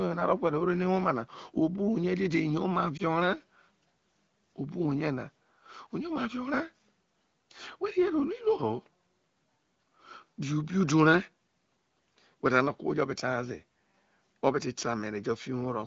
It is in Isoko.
eme na vuo we̱ na wero no ewo mana oye dede yo ma vi ora obu woye na oyoma ore wo reye ro lu iruo ri ubirdu ro owao jo bo te nyaze no ote ta a mere jo ro